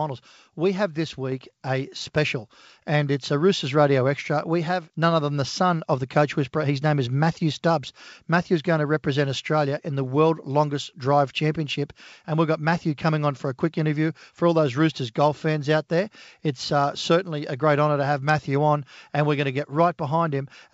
finals, we have this week a special, and it's a Roosters Radio Extra. We have none other than the son of the coach whisperer. His name is Matthew Stubbs. Matthew's going to represent Australia in the World Longest Drive Championship, and we've got Matthew coming on for a quick interview for all those Roosters golf fans out there. It's uh, certainly a great honour to have Matthew on, and we're going to get right behind him